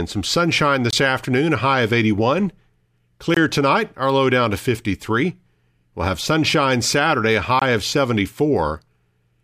and some sunshine this afternoon, a high of 81. Clear tonight, our low down to 53. We'll have sunshine Saturday, a high of 74.